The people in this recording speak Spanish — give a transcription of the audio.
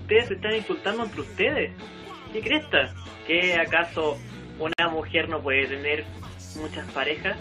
ustedes se están insultando entre ustedes. ¿Qué cresta? ¿Que acaso una mujer no puede tener muchas parejas?